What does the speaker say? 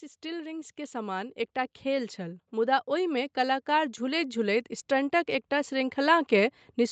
still rings के समान एकटा खेल छल मुदा ओहिमे कलाकार झुलैत झुलैत स्टंटक एकटा शृंखलाकेँ निष्पादित